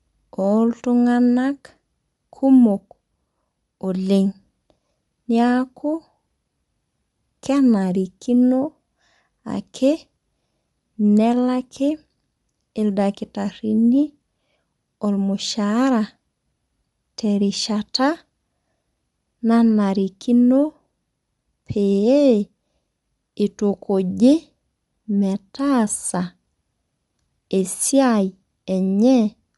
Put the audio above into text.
oo iltung'ana kumok oleng'. Neeku kenarikino ake nelaki ildakitarini ormushara teriahata nanarikino pee itukuji metaasa esiai enye.